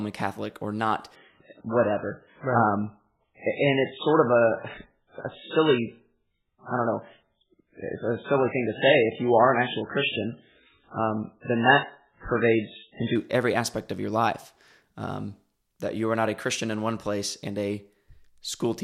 Catholic or not whatever. Right. Um, and it's sort of a, a silly, I don't know, it's a silly thing to say. If you are an actual Christian, um, then that pervades into every aspect of your life. Um, that you are not a Christian in one place and a school